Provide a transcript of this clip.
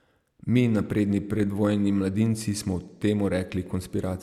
Mi, napredni predvojni mladinci, smo temu rekli konspiracija.